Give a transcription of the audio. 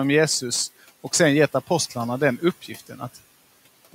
Jesus och sen gett apostlarna den uppgiften att